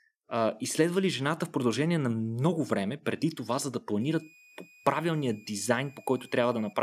а, изследвали жената в продължение на много време преди това, за да планират правилния дизайн, по който трябва да направят